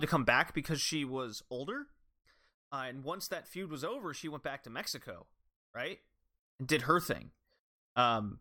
to come back because she was older. Uh, and once that feud was over, she went back to Mexico, right? And did her thing. Um,